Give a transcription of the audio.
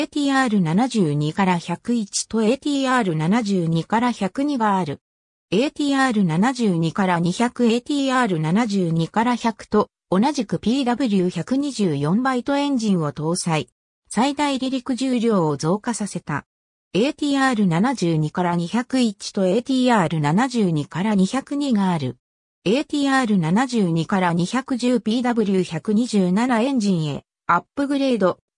ATR72 から101と ATR72 から102がある。ATR72 から200 ATR72 から100と同じく PW124 バイトエンジンを搭載。最大離陸重量を増加させた。ATR72 から201と ATR72 から202がある。ATR72 から 210PW127 エンジンへアップグレード、